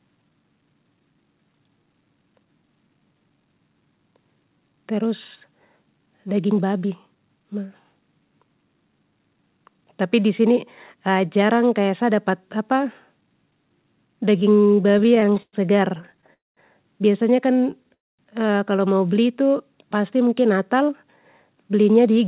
Terus daging babi. Tapi disini jarang kaya sa dapat daging babi yang segar, biasanya kan kalo mau beli tu pasti mungkin natal, belinya di